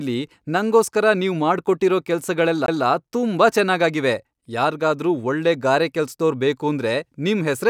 ನಂಗೋಸ್ಕರ ನೀವ್ ಮಾಡ್ಕೊಟ್ಟಿರೋ ಕೆಲ್ಸಗಳೆಲ್ಲ ತುಂಬಾ ಚೆನ್ನಾಗಾಗಿವೆ, ಯಾರ್ಗಾದ್ರೂ ಒಳ್ಳೆ ಗಾರೆಕೆಲ್ಸದೋರ್ ಬೇಕೂಂದ್ರೆ ನಿಮ್ಹೆಸ್ರೇ